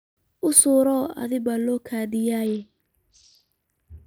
Usuru aad baa loo kordhiyey